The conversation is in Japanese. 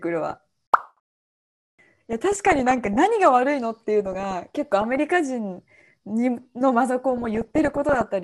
くるわ。いや確かになんか何が悪いのっていうのが結構アメリカ人にのマザコンも言ってることだった